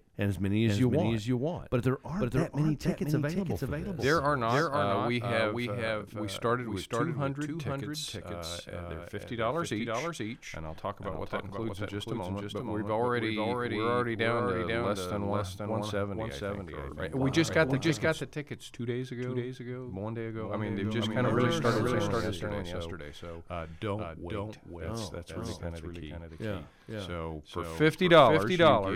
and as many as you want but there aren't that many tickets available for this. There are not. Uh, we have uh, we started with 200 tickets. Uh, they're fifty dollars each, and I'll talk about what that includes in just a moment. But we've already we're already down to less than one 170, I think, or wow. we just got the tickets two days ago, one day ago. I mean, they've just kind of really started sailing yesterday. So uh, don't wait. That's oh. that's really kind of the key. Yeah. So for fifty dollars,